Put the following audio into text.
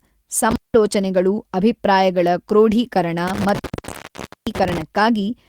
ಸಮಾಲೋಚನೆಗಳು ಅಭಿಪ್ರಾಯಗಳ ಕ್ರೋಢೀಕರಣ ಸಂಕ್ಷಿಪ್ತೀಕರಣಕ್ಕಾಗಿ